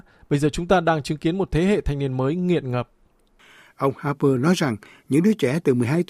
Bây giờ chúng ta đang chứng kiến một thế hệ thanh niên mới nghiện ngập. Ông Harper nói rằng những đứa trẻ từ 12